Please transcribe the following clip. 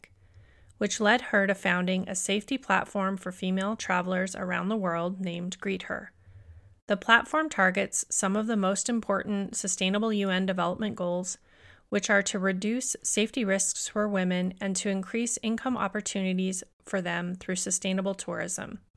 which led her to founding a safety platform for female travelers around the world named Greet Her. The platform targets some of the most important sustainable UN development goals, which are to reduce safety risks for women and to increase income opportunities for them through sustainable tourism.